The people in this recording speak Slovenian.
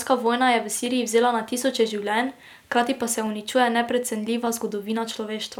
vojna je v Siriji vzela na tisoče življenj, hkrati pa se uničuje neprecenljiva zgodovina človeštva.